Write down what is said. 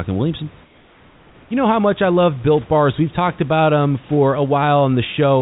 and Williamson. You know how much I love built bars. We've talked about them for a while on the show.